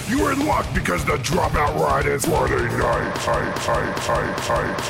You are in luck because the dropout ride is Friday night.